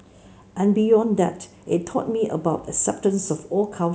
and beyond that it taught me about acceptance of all cultures